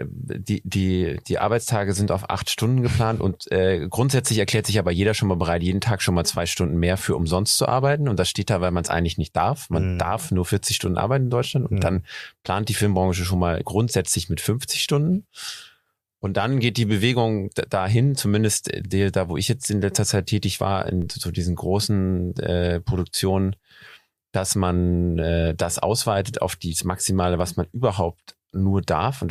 die, die, die Arbeitstage sind auf acht Stunden geplant und äh, grundsätzlich erklärt sich aber jeder schon mal bereit, jeden Tag schon mal zwei Stunden mehr für umsonst zu arbeiten. Und das steht da, weil man es eigentlich nicht darf. Man mhm. darf nur 40 Stunden arbeiten in Deutschland und mhm. dann plant die Filmbranche schon mal grundsätzlich mit 50 Stunden. Und dann geht die Bewegung dahin, zumindest äh, die, da, wo ich jetzt in letzter Zeit tätig war, in so diesen großen äh, Produktionen, dass man äh, das ausweitet auf das Maximale, was man überhaupt nur darf, und